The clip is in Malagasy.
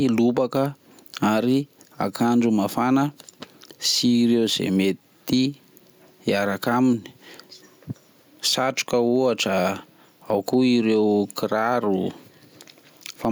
lobaka ary akanjo mafana sy ireo izay mety hiaraka aminy satroka ohatra, ao koa ireo kiraro